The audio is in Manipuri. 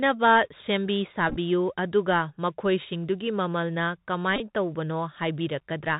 ꯁꯦꯝꯕꯤ ꯁꯥꯕꯤꯌꯨ, ꯑꯗꯨꯒ ꯃꯈꯣꯏꯁꯤꯡꯗꯨꯒꯤ ꯃꯃꯜꯅ ꯀꯃꯥꯏ ꯇꯧꯕꯅꯣ ꯍꯥꯏꯕꯤꯔꯛꯀꯗ꯭ꯔꯥ?